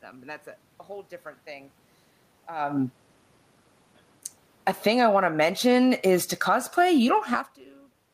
them and that's a, a whole different thing um, a thing i want to mention is to cosplay you don't have to